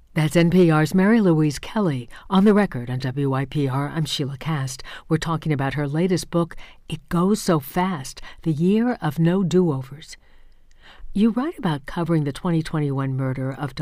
that's NPR's Mary Louise Kelly. On the record on WYPR, I'm Sheila Kast. We're talking about her latest book, It Goes So Fast The Year of No Do Overs. You write about covering the 2021 murder of